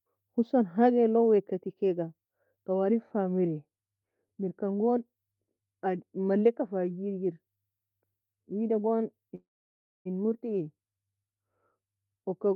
husan hage log weka tikkaga tawali famire, mirkan gon ad maleka fa jirgr. Wida gon in murti oka